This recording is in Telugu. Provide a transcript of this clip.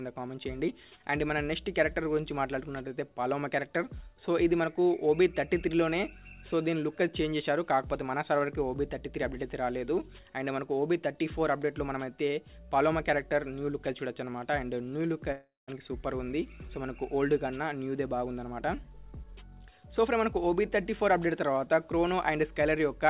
కింద కామెంట్ చేయండి అండ్ మన నెక్స్ట్ క్యారెక్టర్ గురించి మాట్లాడుకున్నట్లయితే పాలోమ క్యారెక్టర్ సో ఇది మనకు ఓబీ థర్టీ త్రీలోనే సో దీని లుక్ అయితే చేంజ్ చేశారు కాకపోతే మన సర్వర్కి ఓబీ థర్టీ త్రీ అప్డేట్ అయితే రాలేదు అండ్ మనకు ఓబీ థర్టీ ఫోర్ అప్డేట్లో మనమైతే పాలోమా క్యారెక్టర్ న్యూ లుక్ అయితే చూడొచ్చు అనమాట అండ్ న్యూ లుక్ చూడడానికి సూపర్ ఉంది సో మనకు ఓల్డ్ కన్నా న్యూదే బాగుందనమాట సో ఫ్రెండ్ మనకు ఓబీ థర్టీ ఫోర్ అప్డేట్ తర్వాత క్రోనో అండ్ స్కైలర్ యొక్క